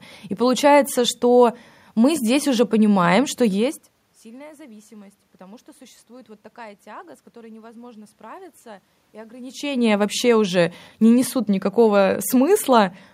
И получается, что мы здесь уже понимаем, что есть сильная зависимость, потому что существует вот такая тяга, с которой невозможно справиться, и ограничения вообще уже не несут никакого смысла,